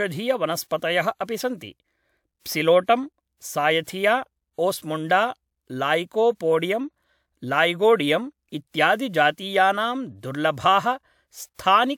औषधीयवनस्पतयः अपि सन्ति, Psilotum, Cyathea, Osmunda, Lycopodium, Lygodium इत्यादिजातीयानां दुर्लभाः